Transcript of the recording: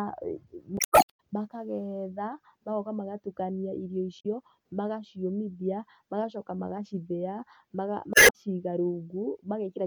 na Makagetha magoka magatukania indo icio, magaciũmithia magacoka magacithĩa magacoka magaciga rungu, magekĩra